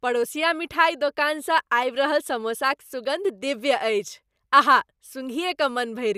पड़ोसिया मिठाइ दोकानसँ आबि रहल समोसाक सुगन्ध दिव्य अछि। अहा, सुँघिये क मन भरि